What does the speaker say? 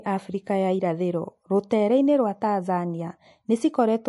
Africa ya irathĩro rũteereinĩ rwa Tanzania nĩ cikoretwo